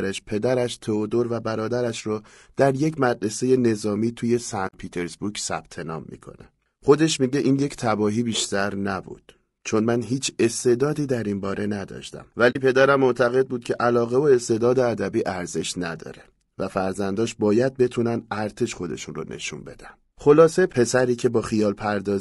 پدرش تئودور و برادرش رو در یک مدرسه نظامی توی سن پیترزبورگ ثبت نام میکنه. خودش میگه این یک تباهی بیشتر نبود. چون من هیچ استعدادی در این باره نداشتم ولی پدرم معتقد بود که علاقه و استعداد ادبی ارزش نداره و فرزنداش باید بتونن ارتش خودشون رو نشون بدن خلاصه پسری که با خیال پردازی